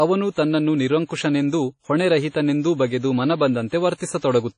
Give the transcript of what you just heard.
ಅವನು ತನ್ನನ್ನು ನಿರಂಕುಶನೆಂದೂ ಹೊಣೆರಹಿತನೆಂದೂ ಬಗೆದು ಮನಬಂದಂತೆ ವರ್ತಿಸತೊಡಗುತ್ತಾನೆ.